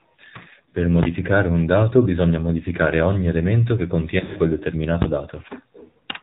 Per modificare un dato bisogna modificare ogni elemento che contiene quel determinato dato.